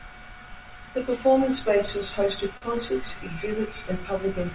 The performance spaces hosted concerts, exhibits, and public